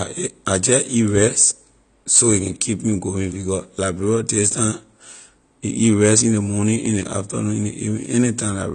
I ate I jeh eat rice so a can keep me going because liberia this time you eat rice in ley morning in ley afternoon in ley evening anytime la